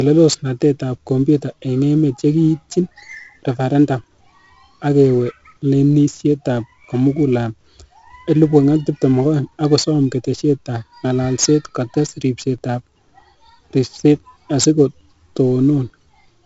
chelesosnatet ap kompyuta eng' emet yekiitchini refarendam ak kalewenisiet komugul ap 2022, akosam ketesyet ap ng'alalset kotes riibseet asigotoonon